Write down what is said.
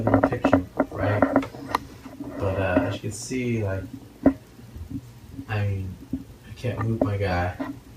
in the picture, right? But uh, as you can see, like, I mean, I can't move my guy.